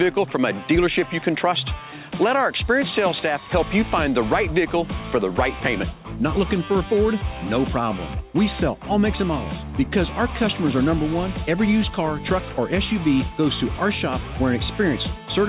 vehicle from a dealership you can trust? Let our experienced sales staff help you find the right vehicle for the right payment. Not looking for a Ford? No problem. We sell all makes and models because our customers are number one. Every used car, truck, or SUV goes to our shop where an experienced,